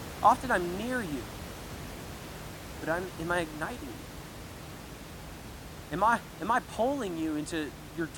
Often I'm near you, but I'm, am I igniting you? Am I, am I pulling you into your